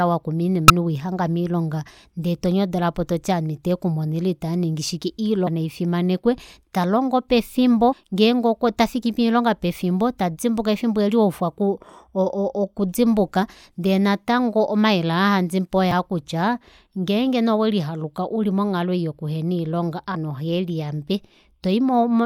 wakuma oinima yovanhu wihanga moilonga ndee tonyodolapo toti ovanhu iteekumono ile itaaningi shike iilonga naifimanekwe tolongo pefimbo tofiki piilonga pefimbo todimbuka efimbo eli waufwa oku o- o- o- okudimbuka ndee natango omayele aahandimupe oyaakutya ngenge nee owelihaluka uli monghalo ei yokuhena oilonga ovanhu ohaveliyambe toi mo-